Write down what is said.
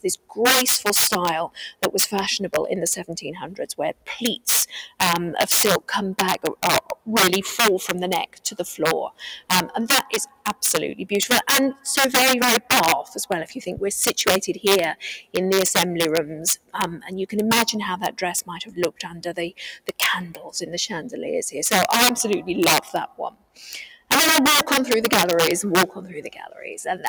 this graceful style that was fashionable in the 1700s where pleats um, of silk come back or, uh, or, really fall from the neck to the floor. Um, and that is absolutely beautiful. And so very, very Bath as well. If you think we're situated here in the assembly rooms, um, and you can imagine how that dress might have looked under the, the candles in the chandeliers here. So I absolutely love that one. And then I walk on through the galleries and walk on through the galleries. And,